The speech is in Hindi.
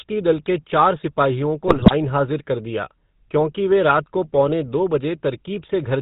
गश्तीदल के चार सिपाहियों को लाइनहाज़िर कर दिया, क्योंकि वे रात को पौने दो बजे तरकीब से घर